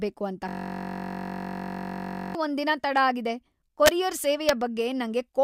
ಮಾಡ್ಬೇಕು ಅಂತ ಒಂದ್ ದಿನ ತಡ ಆಗಿದೆ.! ಕೊರಿಯರ್ ಸೇವೆಯ ಬಗ್ಗೆ ನಂಗೆ